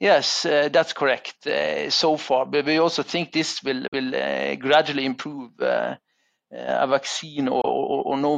Yes, uh, that's correct uh, so far. But we also think this will will uh, gradually improve uh, uh, a vaccine or, or, or, no